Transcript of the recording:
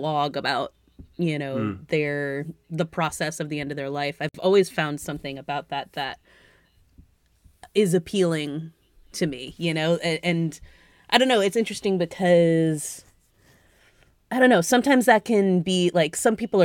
blog about you know mm. their the process of the end of their life i've always found something about that that is appealing to me you know and, and i don't know it's interesting because i don't know sometimes that can be like some people